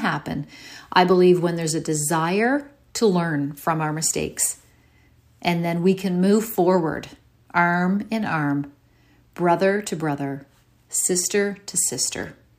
happen, I believe, when there's a desire to learn from our mistakes. And then we can move forward, arm in arm, brother to brother, sister to sister.